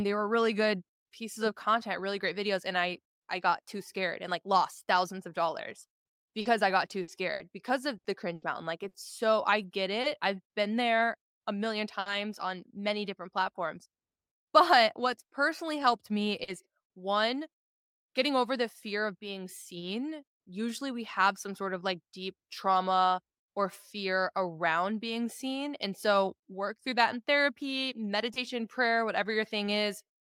they were really good pieces of content, really great videos. And I, I got too scared and like lost thousands of dollars because I got too scared because of the cringe mountain. Like it's so, I get it. I've been there a million times on many different platforms. But what's personally helped me is one, getting over the fear of being seen. Usually we have some sort of like deep trauma or fear around being seen. And so work through that in therapy, meditation, prayer, whatever your thing is.